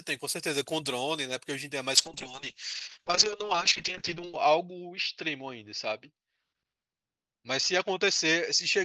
tem, com certeza, com drone, né? Porque hoje em dia é mais com drone. Mas eu não acho que tenha tido um- algo extremo ainda, sabe? Mas se acontecer, se chegar